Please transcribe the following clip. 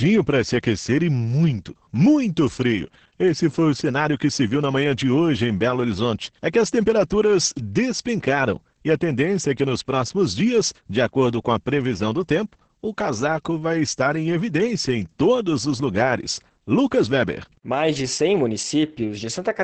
para se aquecer e muito, muito frio. Esse foi o cenário que se viu na manhã de hoje em Belo Horizonte. É que as temperaturas despencaram e a tendência é que nos próximos dias, de acordo com a previsão do tempo, o casaco vai estar em evidência em todos os lugares. Lucas Weber. Mais de 100 municípios de Santa